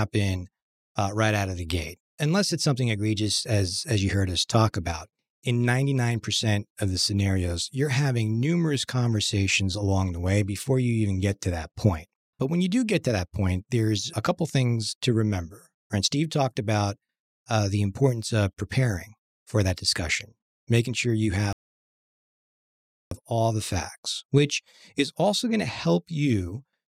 happen uh, right out of the gate unless it's something egregious as as you heard us talk about, in 99% of the scenarios, you're having numerous conversations along the way before you even get to that point. But when you do get to that point, there's a couple things to remember. And Steve talked about uh, the importance of preparing for that discussion, making sure you have all the facts, which is also going to help you